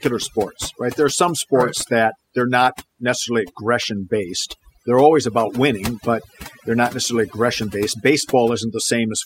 sports, right? There are some sports right. that they're not necessarily aggression based. They're always about winning, but they're not necessarily aggression based. Baseball isn't the same as